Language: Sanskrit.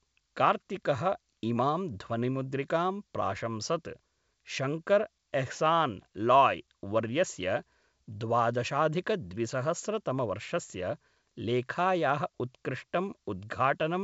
कार्तिकः इमां ध्वनिमुद्रिकां प्राशंसत्, शङ्कर्‌ एह्सान्‌ लोय् वर्यस्य द्वादशाधिकद्विसहस्रतमवर्षस्य लेखायाः उत्कृष्टम् उद्घाटनम्